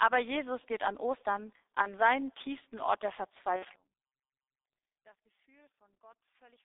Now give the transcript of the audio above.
Aber Jesus geht an Ostern an seinen tiefsten Ort der Verzweiflung. Das Gefühl, von Gott völlig